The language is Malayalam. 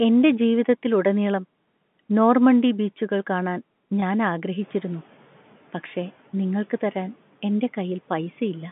എന്‍റെ ജീവിതത്തിലുടനീളം നോർമണ്ടി ബീച്ചുകൾ കാണാൻ ഞാൻ ആഗ്രഹിച്ചിരുന്നു, പക്ഷേ നിങ്ങൾക്ക് തരാൻ എന്‍റെ കൈയിൽ പൈസ ഇല്ലാ.